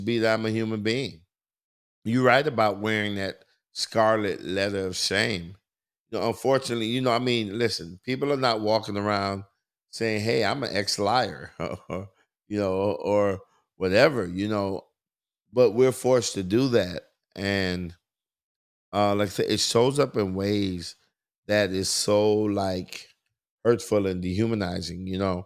be that I'm a human being. You're right about wearing that scarlet letter of shame. You know, unfortunately, you know, I mean, listen, people are not walking around saying, "Hey, I'm an ex liar," you know, or whatever, you know. But we're forced to do that, and uh, like I said, it shows up in ways that is so like hurtful and dehumanizing. You know,